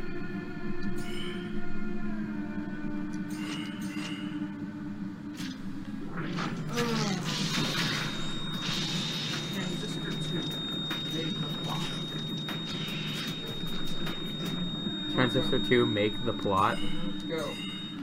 Transistor so, 2 make the plot? Go.